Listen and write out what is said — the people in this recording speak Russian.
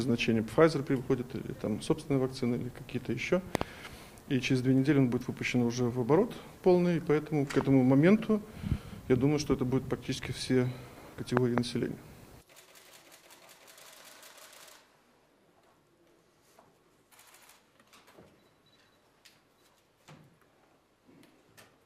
значения, Pfizer приходит, или там собственные вакцины, или какие-то еще. И через две недели он будет выпущен уже в оборот полный, поэтому к этому моменту, я думаю, что это будут практически все категории населения.